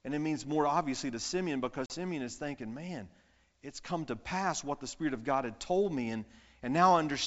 And it means more obviously to Simeon because Simeon is thinking, man, it's come to pass what the Spirit of God had told me. And, and now I understand